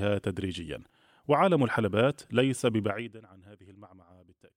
تدريجيا وعالم الحلبات ليس ببعيد عن هذه المعمعة بالتأكيد